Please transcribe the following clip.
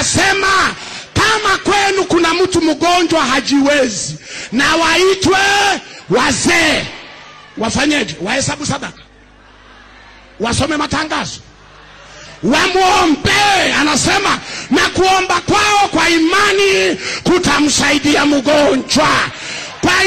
anasema kama kwenu kuna mtu mgonjwa hajiwezi, na waitwe wazee. Wafanyeje? Wahesabu sadaka, wasome matangazo, wamwombe Anasema na kuomba kwao kwa imani kutamsaidia mgonjwa